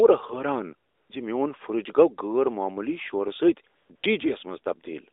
پوُرٕ حیران زِ میون فرٛج گوٚو غیر معمولی شورٕ سۭتہِ ڈی جے منٛز تبدیل